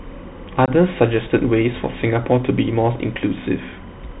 others suggested ways for Singapore to be more inclusive